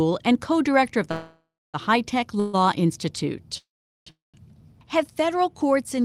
and co director of the High Tech Law Institute. Have federal courts in